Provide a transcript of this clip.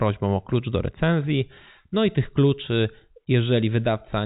prośbą o klucz do recenzji. No i tych kluczy jeżeli wydawca